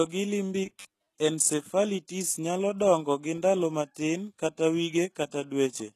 gi limbic encephalitis nyalo dongo gi ndalo matin kata wige kata dweche